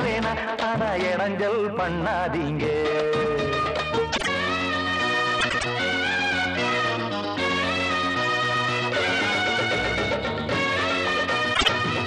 வேணா ஆனா இடங்கள் பண்ணாதீங்க